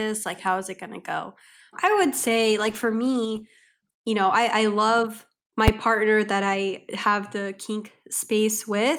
this? Like, how is it gonna go? I would say, like, for me, you know, I, I love my partner that I have the kink space with,